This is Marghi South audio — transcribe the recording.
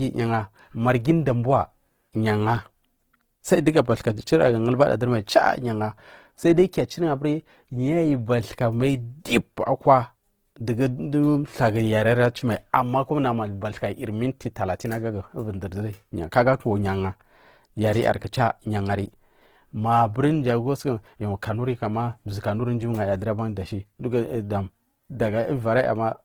yu anga unur damba yu anga sai dugu abathika gulbada dur mai sai dai kiu a chiru abur bathuka mal deep akwa thlagur yariri ama nama bathuka yir minti talafin agap yari yarku cha yu anga maburi kanuri ma zu kanuri mdu angaya ndugu aban dashi daga in araya.